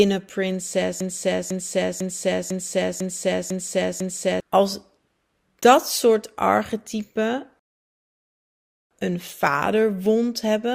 pinnenprinses, Als dat soort archetypen een vaderwond hebben,